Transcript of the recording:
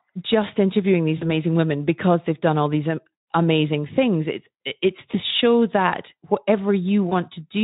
just interviewing these amazing women because they've done all these amazing things. It's it's to show that whatever you want to do